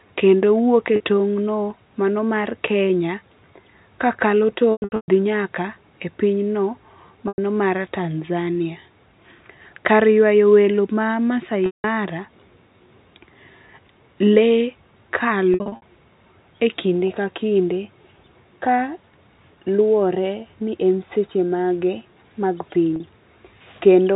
Kendo wuok e tong' no mano mar Kenya ka kalo tong' to dhi nyaka e piny no mano mar Tanzania. Kar ywayo welo ma Maasai Mara lee kalo e kinde ka kinde ka luore ni e seche mage mag piny. Kendo